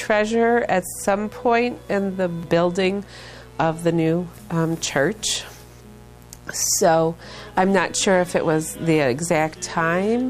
treasurer at some point in the building of the new um, church. So I'm not sure if it was the exact time